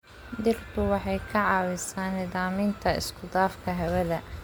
Dhirtu waxay ka caawisaa nidaaminta isku dhafka hawada.